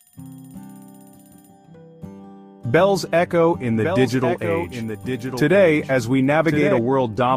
Bells echo in the digital age. Today, as we navigate a world